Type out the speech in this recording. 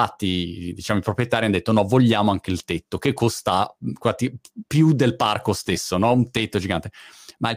arrivati, diciamo, i proprietari hanno detto no, vogliamo anche il tetto, che costa mhmm, più del parco stesso, no? Un tetto gigante. Ma il